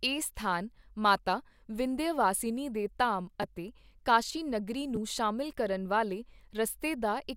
ਇਹ ਸਥਾਨ ਮਾਤਾ ਵਿੰਧਯਵਾਸਿਨੀ ਦੇ ਧਾਮ ਅਤੇ ਕਾਸ਼ੀ ਨਗਰੀ ਨੂੰ ਸ਼ਾਮਿਲ ਕਰਨ ਵਾਲੇ ਰਸਤੇ ਦਾ ਇੱਕ